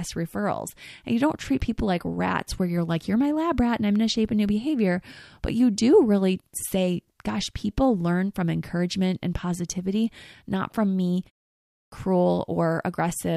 referrals. And you don't treat people like rats where you're like, you're my lab rat and I'm going to shape a new behavior. But you do really say, Gosh, people learn from encouragement and positivity, not from me cruel or aggressive